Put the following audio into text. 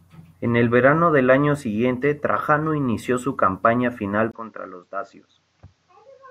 En el verano del año siguiente Trajano inició su campaña final contra los dacios.